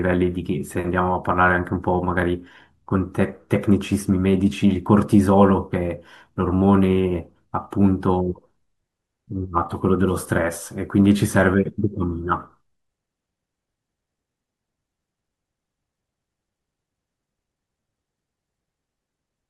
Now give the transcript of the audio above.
livelli di chi, se andiamo a parlare anche un po' magari con te- tecnicismi medici, il cortisolo, che è l'ormone appunto Esatto, quello dello stress e quindi ci serve dopamina.